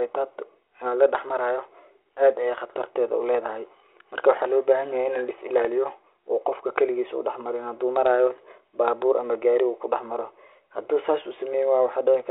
dad o ladaxmarayo adayay qatartedha ledhaxay, marka maaxa lobaxanyaxay in lislilaliyo gofka kiliqis u daxmarin xadhu marayo babur amaa gaari u kuduxmaro xadhu sas usamenywayo waxa dici